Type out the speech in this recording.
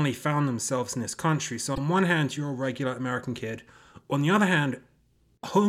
found themselves in this country. So, on one hand, you're a regular American kid. On the other hand, home